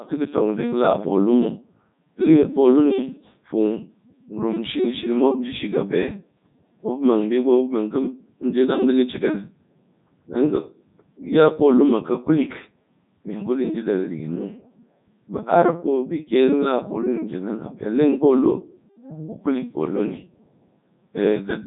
tong deng la puu luu muw, di yet poo luu ni fung be ngrum shi ni shi ni mop shega pe mang bi ku mop mang ka ba ka nji dang ɗi chekel dang ka ya poo luu ka kulick me ngu di nje del dighin muw be arr ku mop di ken laa poo luu ni kat ki leng poo luu ka kulick poo luu ni